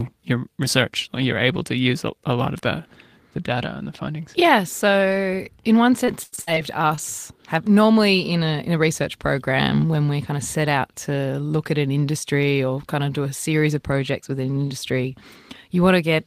your research. You're able to use a, lot of the the data and the findings. Yeah. So in one sense, it saved us. Have normally in a in a research program when we kind of set out to look at an industry or kind of do a series of projects within an industry, you want to get